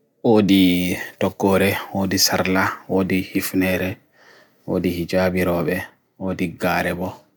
Neɓbi ɓe hakoreeji kala a waawna.